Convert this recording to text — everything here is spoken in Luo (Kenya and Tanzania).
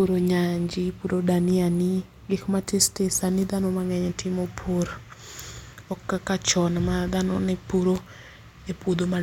ipuro nyanji ,ipuro dhania di gik ma tis tis. Sani dhano mang'eny timo pur ok kaka chon ma dhano ne puro e puodho ma